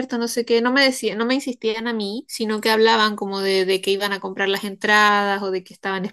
no sé qué. No me decían, no me insistían a mí, sino que hablaban como de, de que iban a comprar las entradas o de que estaban